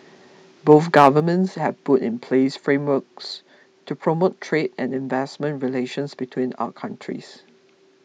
both governments have put in place frameworks to promote trade and investment relations between our countries